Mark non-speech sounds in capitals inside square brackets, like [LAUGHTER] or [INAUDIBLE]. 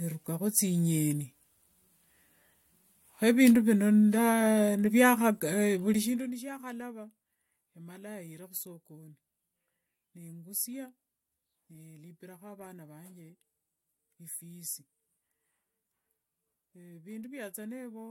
erukakho thinyeni kho ephindu phino [HESITATION] vuri shindu nishiakhalava emalanga eyiree khusokoni, ningusia nilipirakho vana vanje school fees, evindu viene evo